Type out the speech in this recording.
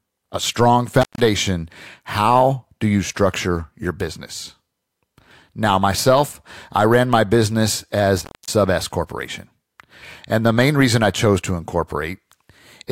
a strong foundation. How do you structure your business? Now, myself, I ran my business as sub S corporation. And the main reason I chose to incorporate,